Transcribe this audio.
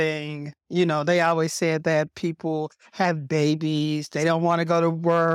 anything. You know, they always said that people have babies, they don't want to go to work,